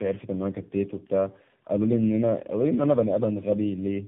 عرفت ان انا كتيت وبتاع قالوا لي ان انا قالوا لي ان انا بني ادم غبي ليه